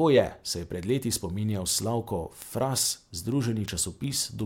je, se je pred leti spominjal Slavko Fras, združeni časopis